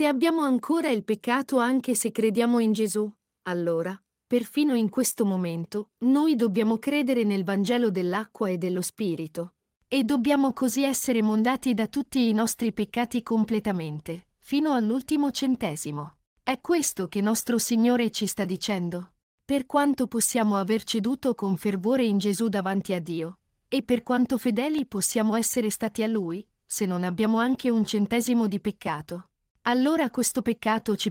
abbiamo ancora il peccato anche se crediamo in Gesù, allora, Perfino in questo momento, noi dobbiamo credere nel Vangelo dell'acqua e dello Spirito. E dobbiamo così essere mondati da tutti i nostri peccati completamente, fino all'ultimo centesimo. È questo che nostro Signore ci sta dicendo. Per quanto possiamo aver ceduto con fervore in Gesù davanti a Dio, e per quanto fedeli possiamo essere stati a Lui, se non abbiamo anche un centesimo di peccato. Allora questo peccato ci